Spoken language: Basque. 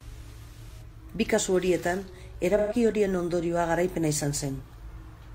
Bi kasu horietan erabaki horien ondorioa garaipena izan zen.